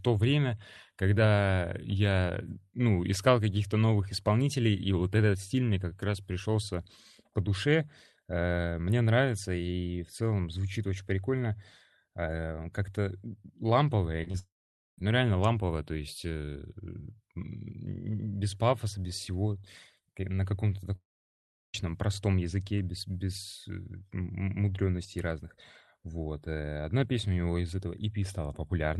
то время, когда я, ну, искал каких-то новых исполнителей, и вот этот стиль мне как раз пришелся по душе. Э, мне нравится, и в целом звучит очень прикольно. Как-то ламповое, я не но ну, реально ламповое, то есть без пафоса, без всего на каком-то обычном, простом языке, без, без э, мудренностей разных. Вот. Э, одна песня у него из этого EP стала популярной,